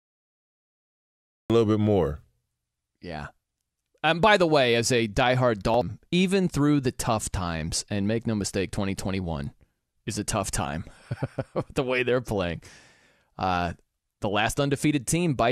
little bit more. Yeah. And by the way, as a diehard Dolphin, even through the tough times, and make no mistake, 2021 is a tough time. the way they're playing, uh, the last undefeated team bites